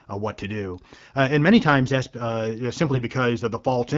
uh, what to do. Uh, and many times uh, that's simply because of the faults in